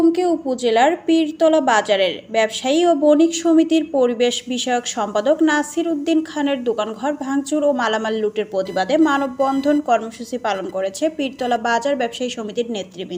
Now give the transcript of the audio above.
দুমকে উপজেলার পীরতলা বাজারের ব্যবসায়ী ও বণিক সমিতির পরিবেশ বিষয়ক সম্পাদক নাসির উদ্দিন খানের দোকানঘর ভাঙচুর ও মালামাল লুটের প্রতিবাদে মানববন্ধন কর্মসূচি পালন করেছে পীরতলা বাজার ব্যবসায়ী সমিতির নেতৃবৃন্দ